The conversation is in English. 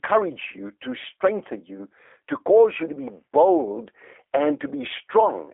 encourage you, to strengthen you, to cause you to be bold and to be strong